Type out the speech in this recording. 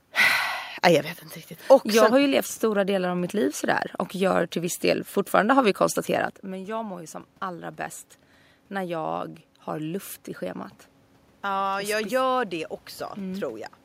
Nej, jag vet inte riktigt. Också... Jag har ju levt stora delar av mitt liv sådär och gör till viss del fortfarande har vi konstaterat. Men jag mår ju som allra bäst när jag har luft i schemat. Ja, jag gör det också mm. tror jag.